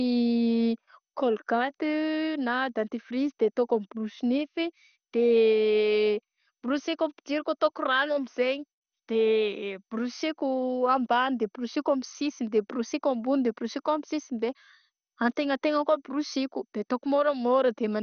ny kôlgaty na dentifrisy de ataoko amy borosy nify de borosiko ampidiriko ataoko rano am'zegny de borosiko ambany de borosiko amy sisiny de borosiko ambony de borosiko amy sisiny de an-tegnategnany ko borosiko de ataoko môramôra de